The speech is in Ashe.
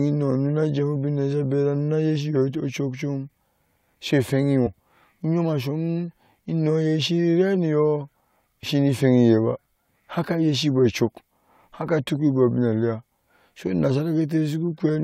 jeho bineye shi bera nona yesheye ocuk cum she whenyi wo uyom asohom, inoye shiri reniyo shini hwenyiye ba haka yeshibo icuk haka tukkibɔ bina leya so nasharkete shiku pwiga